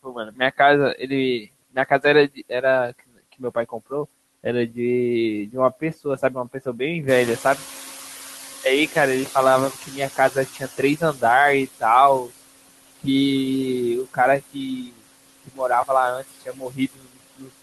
mano, minha casa, ele, minha casa era, de, era que, n- que meu pai comprou, era de, de uma pessoa, sabe? Uma pessoa bem velha, sabe? E aí, cara, ele falava que minha casa tinha três andares e tal, que o cara que, que morava lá antes tinha morrido no, no segundo